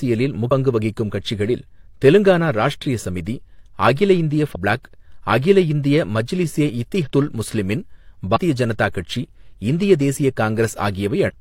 அரசியலில் பங்கு வகிக்கும் கட்சிகளில் தெலுங்கானா ராஷ்ட்ரிய சமிதி, அகில இந்திய பிளாக், அகில இந்திய மஜ்லிஸே இத்திஹாதுல் முஸ்லிமீன், பாரதிய ஜனதா கட்சி, இந்திய தேசிய காங்கிரஸ் ஆகியவை